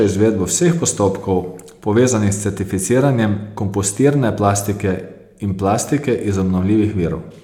izvedbo vseh postopkov, povezanih s certificiranjem kompostirne plastike in plastike iz obnovljivih virov.